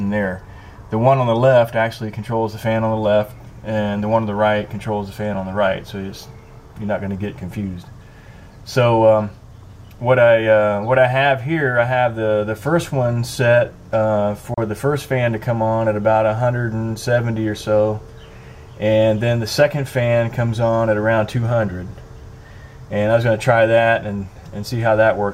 there. The one on the left actually controls the fan on the left, and the one on the right controls the fan on the right, so you're not going to get confused. So um, what I uh, what I have here, I have the the first one set uh, for the first fan to come on at about 170 or so, and then the second fan comes on at around 200. And I was going to try that and and see how that works